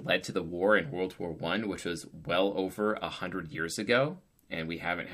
led to the war in World War I, which was well over 100 years ago. And we haven't